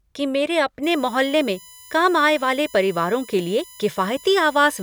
कि मेरे अपने मोहल्ले में कम आय वाले परिवारों के लिए किफ़ायती आवास